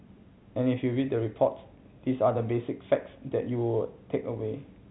and if you read the reports these are the basic facts that you will take away